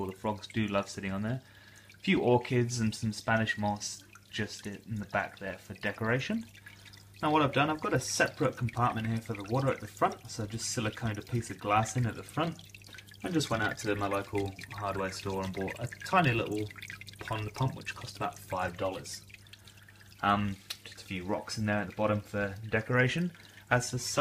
The frogs do love sitting on there. A few orchids and some Spanish moss just in the back there for decoration. Now what I've done, I've got a separate compartment here for the water at the front, so I just siliconed a piece of glass in at the front. I just went out to my local hardware store and bought a tiny little the pump, which cost about $5. Um, just a few rocks in there at the bottom for decoration. As for